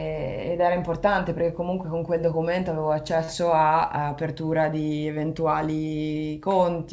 ed era importante perché comunque con quel documento avevo accesso a, a apertura di eventuali